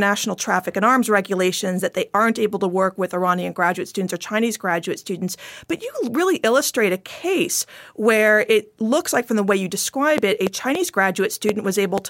international traffic and arms regulations that they aren't able to work with Iranian graduate students or Chinese graduate students. But you really illustrate a case where it looks like, from the way you describe it, a Chinese graduate student was able to